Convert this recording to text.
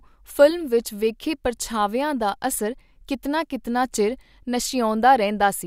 film ਵਿਚ ਵੇਖੇ ਪਰਛਾਵਿਆਂ ਦਾ ਅਸਰ ਕੀਤਨਾ ਕੀਤਨਾ ਚਿਰ ਨਸ਼ਿਆਉਂਦਾ ਰਹਿੰਦਾ